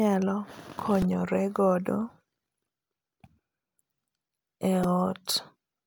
onyalo konyore godo e ot